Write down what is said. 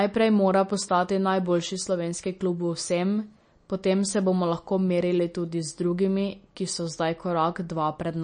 Najprej mora postati najboljši slovenski klub v vsem, potem se bomo lahko merili tudi z drugimi, ki so zdaj korak, dva pred